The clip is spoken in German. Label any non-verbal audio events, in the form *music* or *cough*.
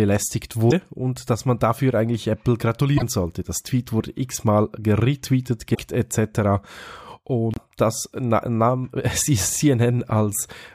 belästigt wurde und dass man dafür eigentlich Apple gratulieren sollte. Das Tweet wurde x-mal geretweetet, geliked etc. Und das nahm *laughs* CNN als